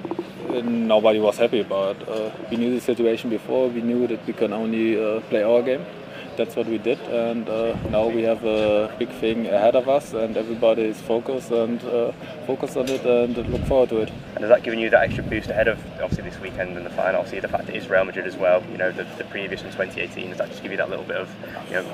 nobody was happy, but uh, we knew the situation before. We knew that we can only uh, play our game. That's what we did, and uh, now we have a big thing ahead of us, and everybody is focused and uh, focused on it and look forward to it. And has that given you that extra boost ahead of obviously this weekend and the final? Obviously, the fact that it is Real Madrid as well. You know, the, the previous in 2018 does that just give you that little bit of you know